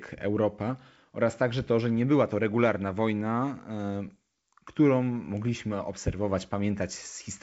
Europa oraz także to, że nie była to regularna wojna, e, którą mogliśmy obserwować, pamiętać z